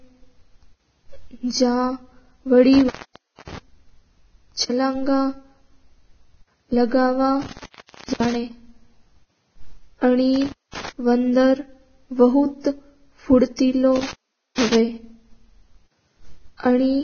जको बड़ी-बड़ी छलांगा लगव है। अणि बंदर बौट फूर्तलो हवा अणि